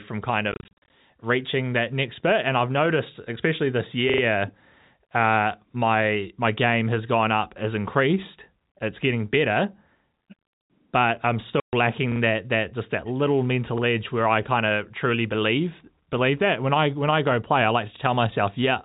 from kind of reaching that next bit, and I've noticed especially this year uh, my my game has gone up, has increased. It's getting better, but I'm still lacking that that just that little mental edge where I kind of truly believe believe that. When I when I go play, I like to tell myself, yeah,